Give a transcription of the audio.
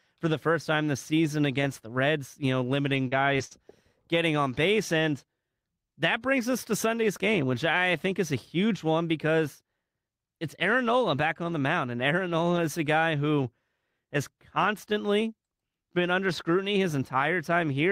for the first time this season against the Reds, you know, limiting guys getting on base and that brings us to Sunday's game, which I think is a huge one because it's Aaron Nola back on the mound. And Aaron Nola is a guy who has constantly been under scrutiny his entire time here.